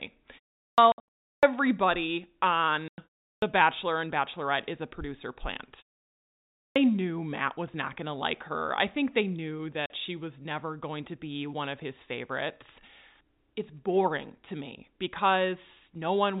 Well, everybody on The Bachelor and Bachelorette is a producer plant they knew Matt was not going to like her. I think they knew that she was never going to be one of his favorites. It's boring to me because no one